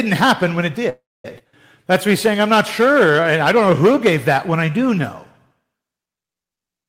didn't happen when it did. That's me saying I'm not sure, and I don't know who gave that when I do know.